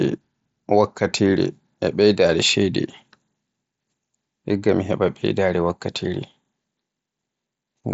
wakkatire e ɓeydaare ceede, igga mi heɓa ɓeydaare wakkatire.